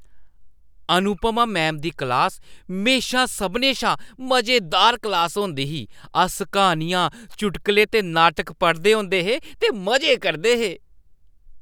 Anupama ma'am दी class म्हेशा सभनें शा मजेदार क्लास होंदी ही। अस क्हानियां, चुटकुले ते नाटक पढ़दे होंदे हे ते मजे करदे हे।